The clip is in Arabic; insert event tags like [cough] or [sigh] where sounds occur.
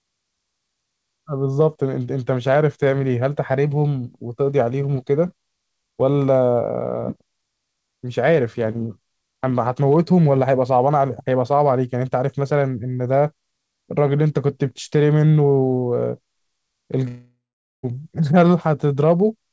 بالظبط انت انت مش عارف تعمل ايه هل تحاربهم وتقضي عليهم وكده ولا مش عارف يعني أما هتموتهم ولا هيبقى صعبان علي... هيبقى صعب عليك يعني انت عارف مثلا ان ده الراجل اللي انت كنت بتشتري منه الجوافة يوم [laughs] هل هتضربه